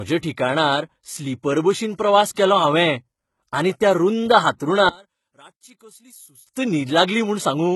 म्हज्या ठिकाणार स्लीपर बशीन प्रवास केलो हांवें आनी त्या रुंद हांतरूणार रातची कसली सुस्त न्हीद लागली म्हूण सांगूं!